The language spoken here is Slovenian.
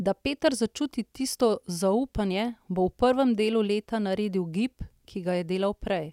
Da Peter začuti tisto zaupanje, da bo v prvem delu leta naredil gib, ki ga je delal prej.